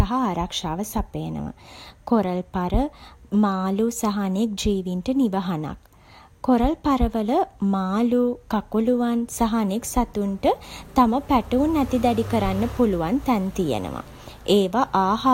සහ ආරක්ෂාව සපයනවා. කොරල්පර, මාළු සහ අනෙක් ජීවීන්ට නිවහනක්. කොරල්පරවල මාළු, කකුළුවන් සහ අනෙක් සතුන්ට තම පැටවුන් ඇති දැඩි කරන්න පුළුවන් තැන් තියෙනවා. ඒවා ආහාර